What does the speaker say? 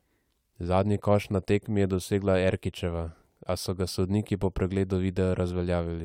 Zadnji koš na tekmi je dosegla Erkićeva, a so ga sodniki po pregledu videa razveljavili.